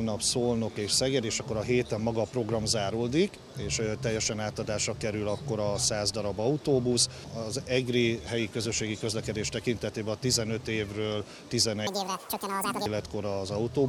Szolnok és Szeged, és akkor a héten maga a program záródik, és teljesen átadásra kerül akkor a 100 darab autóbusz. Az EGRI helyi közösségi közlekedés tekintetében a 15 évről 11 évre csökken az átlag életkora az